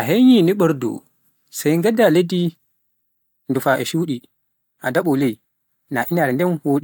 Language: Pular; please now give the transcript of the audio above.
heyni nyiɓordu, sai ngadda leydi ndufa e shuɗi a daɓo ley, naa inaare nden wodi.